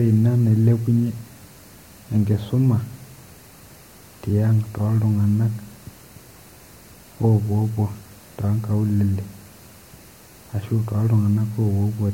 ina nailepunyie enkisuma tiaang' tooltung'anak opuopuo too nkaulele arashu tooltung'anak opuopuo